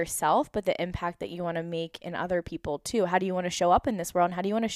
yourself, but the impact that you want to make in other people too. How do you want to show up in this world? And how do you want to